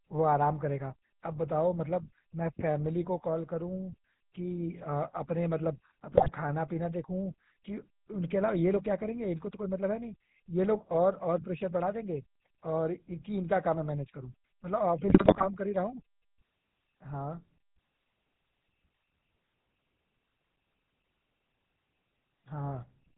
वो आराम करेगा अब बताओ मतलब मैं फैमिली को कॉल करूं कि अ, अपने मतलब अपना खाना पीना देखूं कि उनके अलावा ये लोग क्या करेंगे इनको तो कोई मतलब है नहीं ये लोग और और प्रेशर बढ़ा देंगे और इनकी इनका काम है मैनेज करूं मतलब ऑफिस में तो काम कर ही रहा हूँ हाँ हाँ